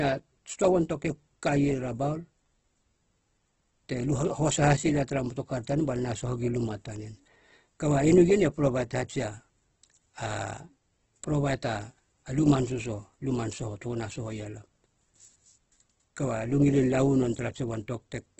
ts’toa wantok e kaie rabaul te hosa hasi lia tara motokar tanen bal na soho gi luma tanen. Kaba eniu gini e probait hestsia probait hatsia aluman sösoho luman soho togo na sohoia lam. Kaba lu ngilin lau nonei tara tsi uantok te